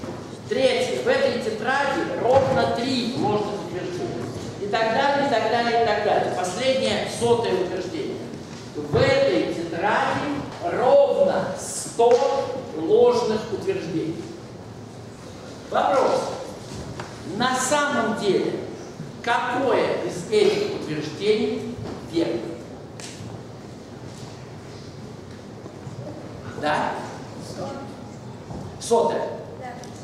Третье. В этой тетради ровно три ложных утверждения. И так далее, и так далее, и так далее. Последнее сотое утверждение. В этой тетради ровно 100 На самом деле, какое из этих утверждений верно? Да? Сотое.